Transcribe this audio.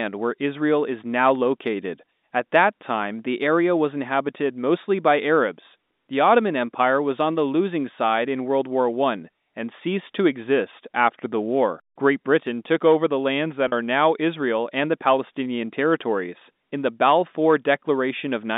where Israel is now located. At that time, the area was inhabited mostly by Arabs. The Ottoman Empire was on the losing side in World War I and ceased to exist after the war. Great Britain took over the lands that are now Israel and the Palestinian territories. In the Balfour Declaration of